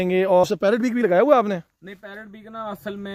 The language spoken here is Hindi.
लेंगे दूसरा पैरट बीक भी लगाया हुआ आपने नहीं पैरट बीक ना असल